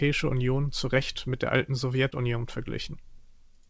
Union zu Recht mit der alten Sowjetunion verglichen.